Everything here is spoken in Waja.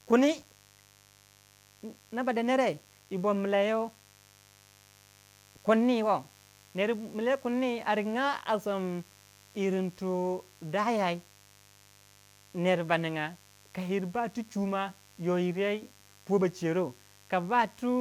kundi no ba de nere mila yoh kunni woh a riganga a som irin tum tum twi daya ner ba ninga ka yir ba ti chu ma yo yir yey puwei ba chero ka ba tu